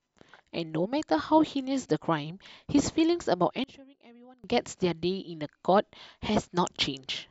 and no matter how heinous the crime his feelings about ensuring everyone gets their day in the court has not changed